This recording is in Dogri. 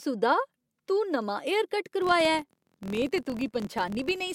सुधा, तूं नमां हेयरकट करोआया ऐ! में ते तुगी पन्छानी बी नेईं